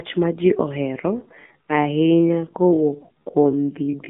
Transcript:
ma ji ohero ahinya kowuok kuom b. b.